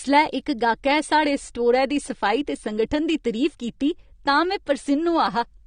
जिसलै इक गाह्कै साढ़े स्टोरै दी सफाई ते संगठन दी तरीफ कीती तां में परसिन्न होआ हा।